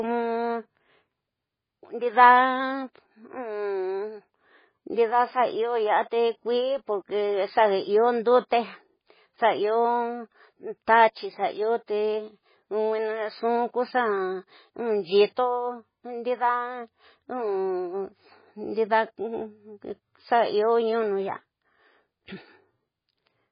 Komo, ndida ndida xa iyo ya'a te kui, porque xa iyo ndete xa iyo tatyi, xa iyo te nuina nxu kuxa nyito ndida ndidá xa iyo ñunu ya'a.